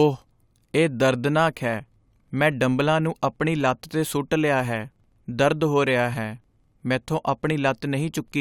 ਓਹ! ਇਹ ਦਰਦਨਾਕ ਹੈ। ਮੈਂ ਡੰਬਲਾਂ ਨੂੰ ਆਪਣੀ ਲੱਤ 'ਤੇ ਸੁੱਟ ਲਿਆ ਹੈ, ਦਰਦ ਹੋ ਰਿਹਾ ਹੈ। ਮੈਂਥੋਂ ਆਪਣੀ ਲੱਤ ਨਹੀਂ ਚੁੱਕੀ